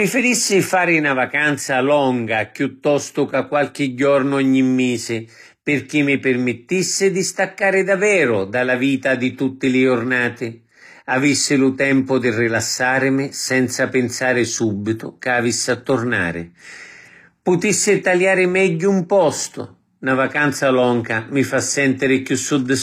Prifirissi fari na vacanza longa chiuttostu ca qualchi jornu ogni misi pirchì mi pirmittissi di staccari daveru da la vita di tutti li jornati. Avissi lu tempu di rilassarimi senza pinsari subitu ca avissi a turnari. Putissi taliari megghiu ‘n postu. Na vacanza longa mi fa sentiri chiù